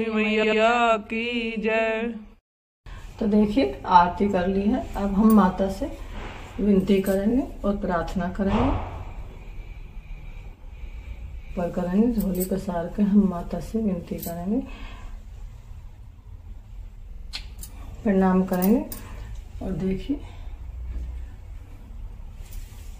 मैया की जय तो देखिए आरती कर ली है अब हम माता से विनती करेंगे और प्रार्थना करेंगे पर करेंगे झोली पसार के हम माता से विनती करेंगे प्रणाम करेंगे और देखिए